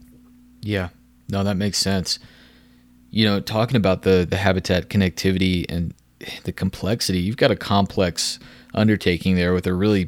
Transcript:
Yeah, no, that makes sense. You know, talking about the the habitat connectivity and the complexity. You've got a complex undertaking there with a really